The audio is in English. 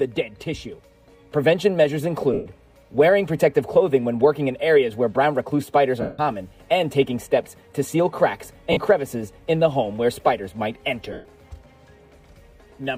the dead tissue. Prevention measures include wearing protective clothing when working in areas where brown recluse spiders common, and taking steps to seal cracks and crevices in the home where spiders might enter. Number